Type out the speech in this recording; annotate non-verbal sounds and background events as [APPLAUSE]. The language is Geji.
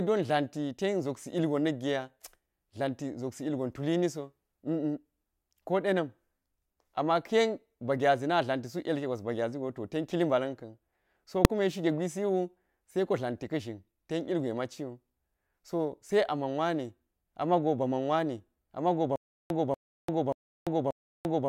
don tlanti ten ȝobsi ilgon na̱la ge, [NOISE] tlanti ȝobsi ilgon tuliniso [HESITATION] ko ɗena̱m, amma karen ba gyaȝi na tlanti suk ilke gwas ba gyaȝigo to ten kili ba̱la̱nka̱n. So kune shige gwisiwu, sa̱iko tlanti ka shin ten ilgwe ma̱ciwu. So sai ama̱n wani ama̱go bama̱n wani, ama̱go ba